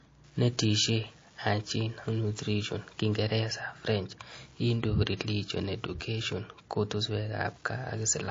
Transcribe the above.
Netesyi, Hygiene, ak Nutrition, Kingeresa, French, Hindu Religion Education, kotishwekab gaa ak Islam